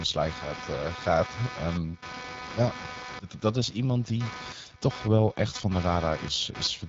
Slijn gaat. Eh, gaat. Ehm, ja. Dat, dat is iemand die toch wel echt van de radar is, is